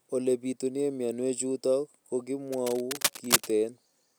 Ole pitune mionwek chutok ko kimwau kitig'�n